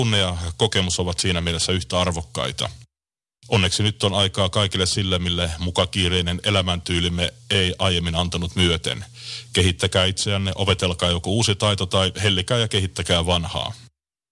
tunne ja kokemus ovat siinä mielessä yhtä arvokkaita. Onneksi nyt on aikaa kaikille sille, mille kiireinen elämäntyylimme ei aiemmin antanut myöten. Kehittäkää itseänne, ovetelkaa joku uusi taito tai hellikää ja kehittäkää vanhaa.